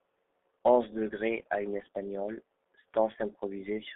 onzeº A une Espagnole, stances improvisées sur